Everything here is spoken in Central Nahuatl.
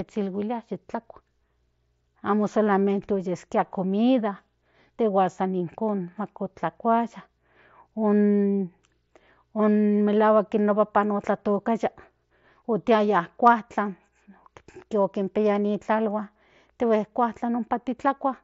motezhihuilia yitlakua amo solamente oyeskia comida tejuan san nijko otlakuaya on melahuak in no papan otlatokaya otiaya in kujtlan nijki okinpiaya miek salhuan tiahue in kuajtlaan ompa titlakua